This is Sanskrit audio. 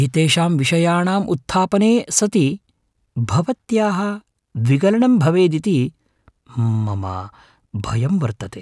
एतेषां विषयाणाम् उत्थापने सति भवत्याः विगलनं भवेदिति मम भयं वर्तते ।